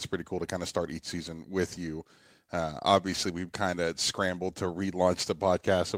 it's pretty cool to kind of start each season with you. Uh, obviously, we've kind of scrambled to relaunch the podcast